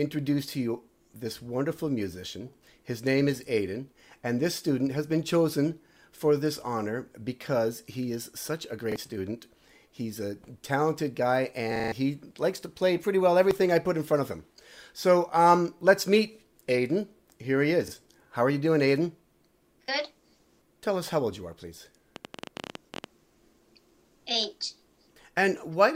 introduce to you this wonderful musician. His name is Aidan, and this student has been chosen for this honor because he is such a great student. He's a talented guy, and he likes to play pretty well everything I put in front of him. So um, let's meet Aidan. Here he is. How are you doing, Aidan? Good. Tell us how old you are, please. Eight. And why